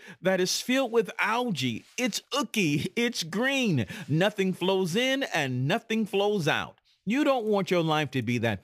that is filled with algae. It's ooky, it's green. Nothing flows in and nothing flows out. You don't want your life to be that